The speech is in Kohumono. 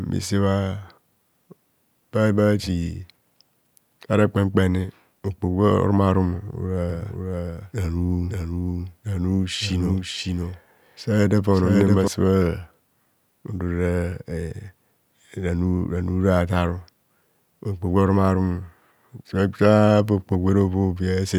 esebha bhabhatiri ara kpam kpam ne okpo gwooruma rum ora ehm ranu ranu ranu sin sada va onom mmase bha ha odora eh eh ranu ranu ratar okpoho gwe orumarum sava okpoho gwere ovi ovi ase